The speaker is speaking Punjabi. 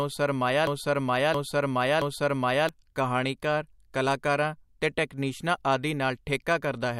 ਕਹਾਣੀਕਾਰ, ਕਲਾਕਾਰਾਂ ਤੇ ਟੈਕਨੀਸ਼ਨਾਂ ਆਦਿ ਨਾਲ ਠੇਕਾ ਕਰਦਾ